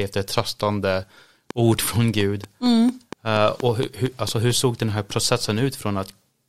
efter tröstande ord från Gud. Mm. Uh, och hur, hur, alltså hur såg den här processen ut från att